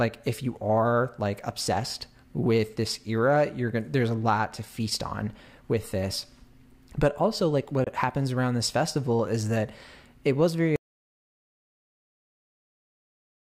like, if you are, like, obsessed with this era, you're going to, there's a lot to feast on with this. But also, like what happens around this festival is that it was very